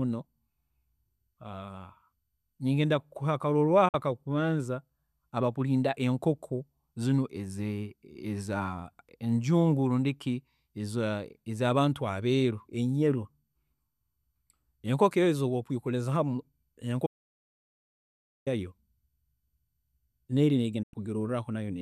muno. Ningenda akakurorwaaho akokubanza akabakurunda enkoko zinu eze njungu rundi ki ez'abantu abeeru enyeru. Enkoko ezi obu okwiikuriza hamu, enkoko yayo neeri negenda kugiloorraho nayo